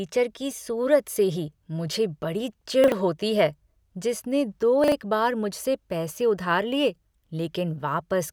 teacher की सूरत से ही मुझे बड़ी चिढ़ होती है, जिसने दो एक बार मुझसे पैसे उधार लिए, लेकिन वापस